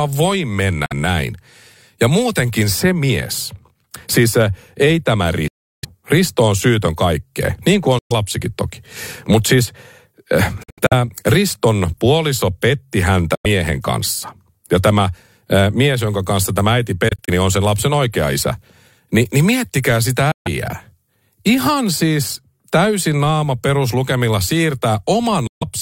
vaan voi mennä näin. Ja muutenkin se mies, siis ei tämä Risto. Risto on syytön kaikkeen, niin kuin on lapsikin toki. Mutta siis äh, eh, tämä Riston puoliso petti häntä miehen kanssa. Ja tämä äh, mies, jonka kanssa tämä äiti petti, niin on sen lapsen oikea isä – Ni, niin miettikää sitä äijää. Ihan siis täysin naama peruslukemilla siirtää oman